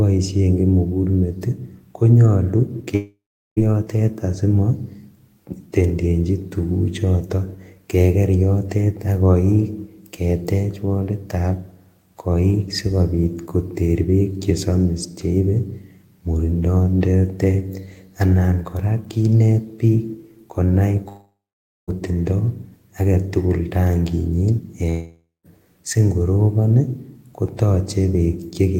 koboishen kimugulmet konyolu yotet asimo tendenji tukuchoto keker yotet akoik ketech wall ab koik sikobit koter beek chesomis cheibei murindo anan kora kinet biik konai kotindoi agetugul tankinyi singorobon kotochei beek